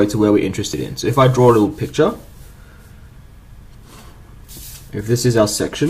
to where we're interested in. So if I draw a little picture, if this is our section,